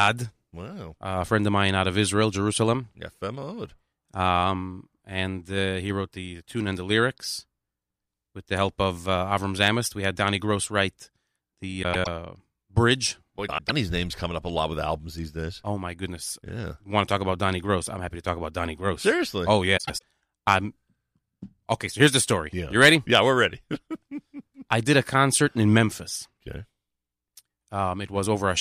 Wow. A friend of mine out of Israel, Jerusalem. Yeah, Um, and uh, he wrote the tune and the lyrics with the help of uh, Avram Zamist. We had Donnie Gross write the uh, bridge Boy, Donnie's name's coming up a lot with albums these days. Oh my goodness! Yeah, want to talk about Donnie Gross? I'm happy to talk about Donnie Gross. Seriously? Oh yes. I'm. Okay, so here's the story. Yeah. You ready? Yeah, we're ready. I did a concert in Memphis. Okay. Um, it was over a